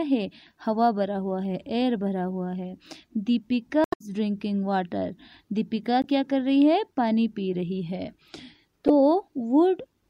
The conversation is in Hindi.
है हवा भरा हुआ है एयर भरा हुआ है Deepika is drinking water Deepika क्या कर रही है पानी पी रही है तो वुड